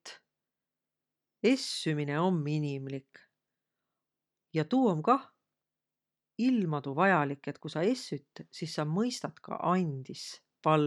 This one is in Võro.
essümine om inimlik. Ja tuu om kah, ilmadu vajalik, et ku sa essüt, sis sa mõistat ka andis